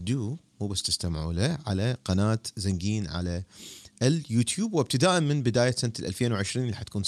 مو بس تستمعوا له على قناة زنقين على اليوتيوب وابتداء من بدايه سنه 2020 اللي حتكون